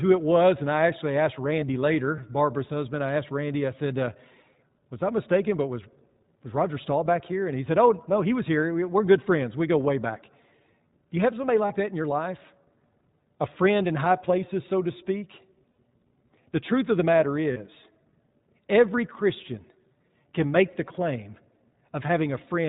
who it was. And I actually asked Randy later, Barbara's husband, I asked Randy, I said, uh, Was I mistaken, but was, was Roger Staubach here? And he said, Oh, no, he was here. We're good friends. We go way back. Do you have somebody like that in your life? a friend in high places, so to speak? The truth of the matter is, every Christian can make the claim of having a friend